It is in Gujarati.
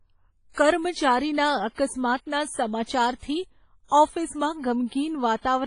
કર્મચારીના અકસ્માતના સમાચારથી ઓફિસમાં ગમગીન વાતાવરણ